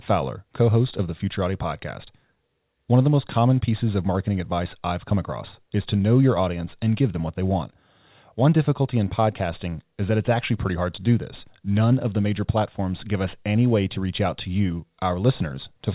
Fowler, co host of the Futurati podcast. One of the most common pieces of marketing advice I've come across is to know your audience and give them what they want. One difficulty in podcasting is that it's actually pretty hard to do this. None of the major platforms give us any way to reach out to you, our listeners, to